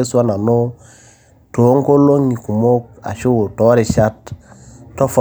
nanu toonkolong'i kumok ashu toorishat tofauti